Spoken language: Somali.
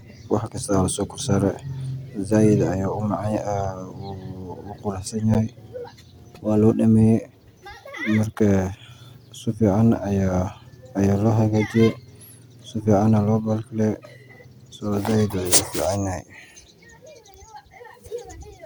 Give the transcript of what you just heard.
waa loo daweeye sifican ayaa loo hagaajiye.